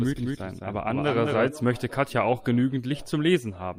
es gemütlich sein, aber andererseits möchte Katja auch genügend Licht zum Lesen haben.